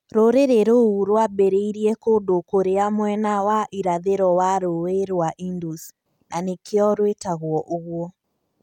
rũrĩrĩ rũu rwaambĩrĩirie kũndũ kũrĩa mwena wa irathĩro wa Rũũĩ rwa Indus, na nĩkĩo rwĩtagwo ũguo.